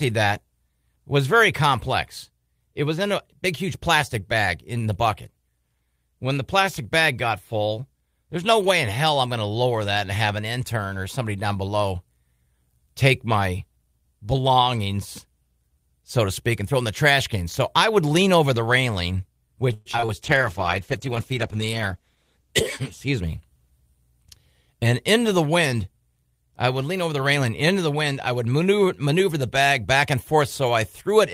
that was very complex. It was in a big, huge plastic bag in the bucket. When the plastic bag got full, there's no way in hell I'm going to lower that and have an intern or somebody down below take my belongings, so to speak, and throw them in the trash can. So I would lean over the railing, which I was terrified, 51 feet up in the air. Excuse me and into the wind. I would lean over the railing into the wind. I would maneuver, maneuver the bag back and forth. So I threw it